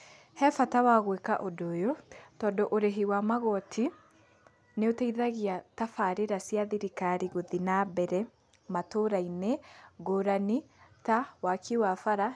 He bata wa gwika ũndũ ũyũ tondũ ũrĩhi wa magoti nĩ ũteithagia tabarĩra cia thirikari gũthiĩ na mbere matũra-inĩ ngũrani ta waki wa bara